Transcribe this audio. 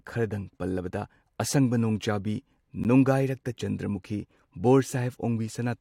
ꯈꯔꯗꯪ ꯄꯜꯂꯕꯗ ꯑꯁꯪꯕ ꯅꯣꯡꯖꯥꯕꯤ, ꯅꯨꯡꯒꯥꯏꯔꯛꯇ ꯆꯟꯗ꯭ꯔꯃꯨꯈꯤ, ꯕꯣꯔ ꯁꯥꯍꯦꯕ ꯑꯣꯡꯕꯤ